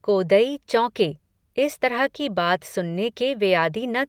कोदई चौँके, इस तरह की बात सुनने के वे आदि न